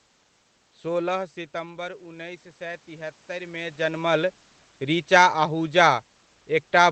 सोलह सितम्बर उन्नैस सए तिहत्तरिमे जन्मल, ऋचा आहुजा, एकटा